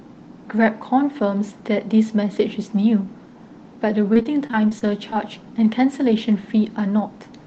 Grab confirms that this message is new but the waiting time surcharge and cancellation fee are not